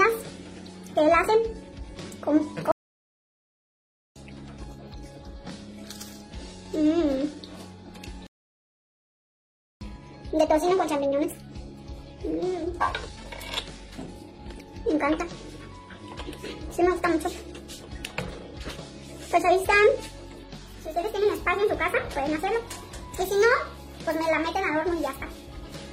que hacen ¿Cómo? cómo? Mmm. De tocino con champiñones. Mm. Me encanta. Sí me gusta mucho. Pues ahí están. Si ustedes tienen espacio en su casa, pueden hacerlo. Y si no, pues me la meten al horno y ya está.